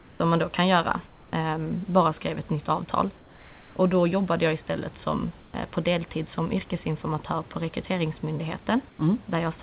som man då kan göra. Ehm, bara skrev ett nytt avtal. Och då jobbade jag istället som, eh, på deltid som yrkesinformatör på Rekryteringsmyndigheten. Mm. Där jag